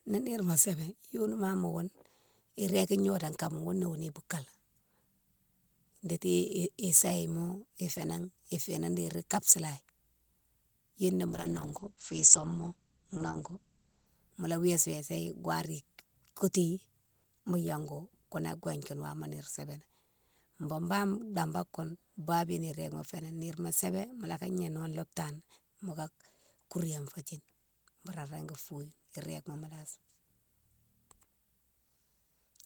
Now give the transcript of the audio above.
ni nire ma sébé yonima ma ghounne irégui gnodone kama younné ghounne boukalé, déti sama ifénan, ifénan déri kapsoulaye younne mola nogou fi sama nogou, mola wésa wésa yi gouware ni koutighi mo yongou kounna gouwégne koune wama nire sébéni. Bon banne dambake koune babiyone régui ma fénan, nire ma sébé mola ka gnéno an lhopita né moka kouriyo fa kine boura régui foyine, iréguima mo lasi.